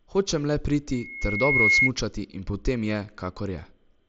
Hočem le priti ter dobro odsmučati in potem je, kakor je.